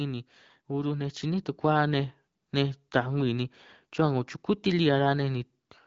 ni urruj nej chi’nî tukuâ nej nej taaj ngwiì nī chuhuâ ‘ngō chukutî lij araj nej nī